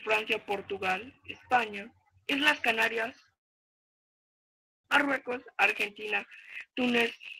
Francia, Portugal, España, Islas Canarias, Marruecos, Argelia, Túnez,